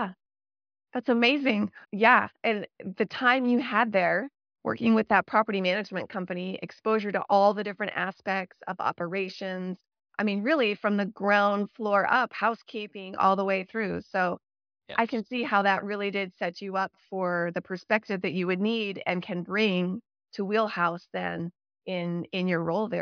That's amazing. Yeah. And the time you had there working with that property management company, exposure to all the different aspects of operations, I mean, really from the ground floor up, housekeeping all the way through. So yes. I can see how that really did set you up for the perspective that you would need and can bring to Wheelhouse then in in your role there